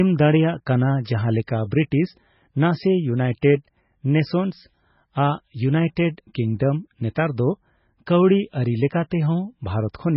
ᱮᱢ ᱫᱟᱲᱮᱭᱟᱜ ᱠᱟᱱᱟ᱾ ᱡᱟᱦᱟᱸ ᱞᱮᱠᱟ ᱵᱨᱤᱴᱤᱥ, ᱱᱟᱥᱮ ᱤᱭᱩᱱᱟᱭᱴᱮᱰ ᱱᱮᱥᱮᱱᱥ ᱟᱸᱜ ᱤᱩᱱᱟᱭᱴᱮᱰ ᱠᱤᱝᱰᱚᱢ ᱱᱮᱛᱟᱨ ᱫᱚ ᱠᱟᱹᱣᱰᱤ ᱟᱹᱨᱤ ᱞᱮᱠᱟᱛᱮ ᱦᱚᱸ ᱵᱷᱟᱨᱚᱛ ᱠᱷᱚᱱᱮ